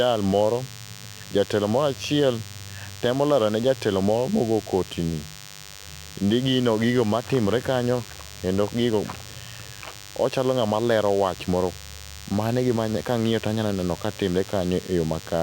jal moro, jatelo moro achiel temo lalone jatelo moro mogo koti ni ni gino, gigo matimre kanyo kendo gigo, ochalo ng'ama lero wach moro. Mano e gima, kangiyo tanyaneno katimre kanyo e yoo makare.